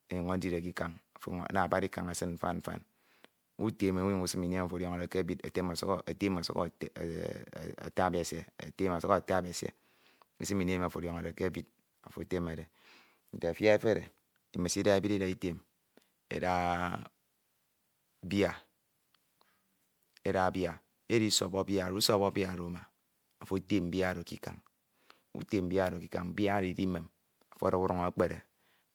enyañ edire k'ikañ ana abara esin ikañ mfan utem e unyiñ using ini emi afo ọdiọñọ de ke d ebid etem e ọsuk atabi esie, isim ini emi afo ọdiọñọde ke e ebid enyañ edine k'ikañ utem e using ini emi ediọñọde ke ebid afo etemede Nye afia efene esida ebid eda etem eda bia edisọbọ bia usọbọ bia Oro uma etem bia Oro k'ikañ utem bia Oro k'ikañ utem bia Oro k'ikañ bia Oro idimem afo ada udañ ekpo